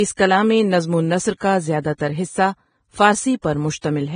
اس کلامِ نظم ونثر کا زیادہ تر حصہ فارسی پر مشتمل